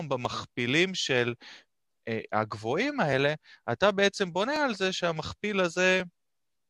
במכפילים של אה, הגבוהים האלה, אתה בעצם בונה על זה שהמכפיל הזה